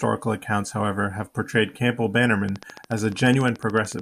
historical accounts, however, have portrayed Campbell-Bannerman as a genuine progressive